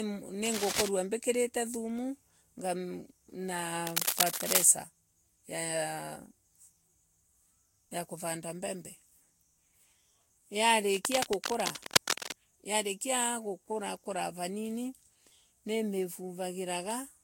nīu nīngūkoroa mbīkīrīte thumu na fertilizer ya ya kūvanda mbembe. Yarīkia gūkūra Yarīkia gūkūra kūrra vanini nīmīrīmīraga